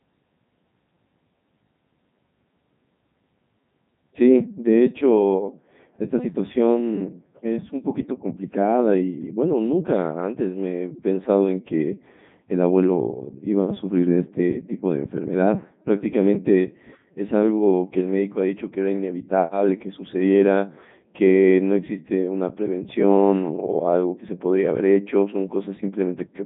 Sí, de hecho, esta situación es un poquito complicada y bueno, nunca antes me he pensado en que el abuelo iba a sufrir de este tipo de enfermedad. Prácticamente es algo que el médico ha dicho que era inevitable que sucediera, que no existe una prevención o algo que se podría haber hecho. Son cosas simplemente que